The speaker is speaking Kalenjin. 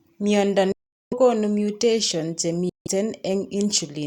Mnyondo kogonu mutations chemiten en insulin